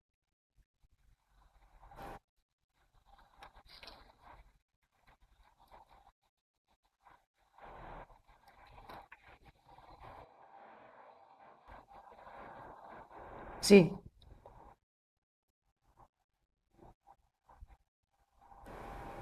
Sí.